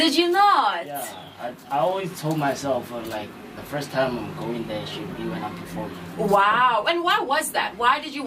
Did you not? Yeah. I, I always told myself, uh, like, the first time I'm going there should be when I'm performing. Wow. And why was that? Why did you